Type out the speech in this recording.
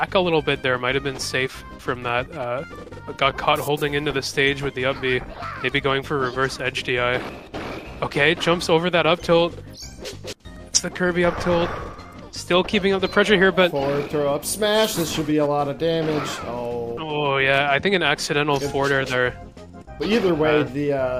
back a little bit there, might have been safe from that. Uh, got caught holding into the stage with the up B. Maybe going for reverse edge DI. Okay, jumps over that up tilt. It's the Kirby up tilt. Still keeping up the pressure here, but... Forward throw up smash. This should be a lot of damage. Oh. Oh, yeah. I think an accidental Good. forward air there. But either way, uh, the uh,